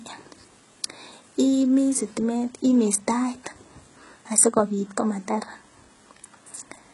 imis sitimet, imis taik